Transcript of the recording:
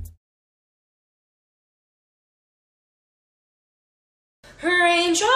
Raindrops